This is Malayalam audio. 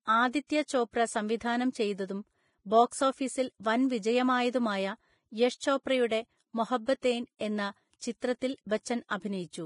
ആദിത്യ ചോപ്ര സംവിധാനം ചെയ്തതും ബോക്സ് ഓഫീസിൽ വൻവിജയമായതുമായ യഷ് ചോപ്രയുടെ മൊഹബ്ബതേൻ എന്ന ചിത്രത്തിൽ ബച്ചൻ അഭിനയിച്ചു.